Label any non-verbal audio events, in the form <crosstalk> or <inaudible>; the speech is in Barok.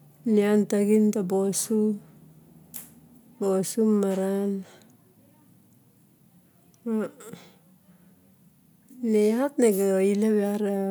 nian taxin taba asu taba osu maran <hesitation> ne iat negailep a